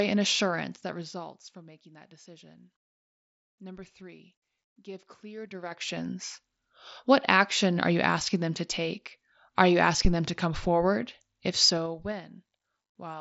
and assurance that results from making that decision. Number three, give clear directions. What action are you asking them to take? Are you asking them to come forward? If so, when? while